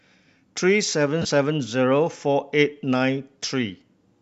three seven seven zero four eight nine three